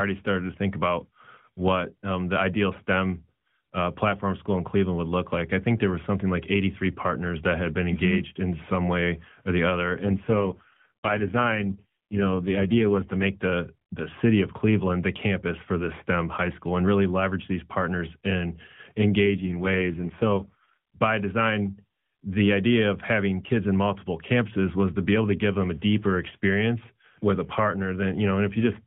started to think about what um, the ideal STEM uh, platform school in Cleveland would look like. I think there was something like 83 partners that had been mm-hmm. engaged mm-hmm. in some way or the other. And so by design, you know, the idea was to make the the city of Cleveland, the campus for this STEM high school, and really leverage these partners in engaging ways. And so, by design, the idea of having kids in multiple campuses was to be able to give them a deeper experience with a partner than you know. And if you just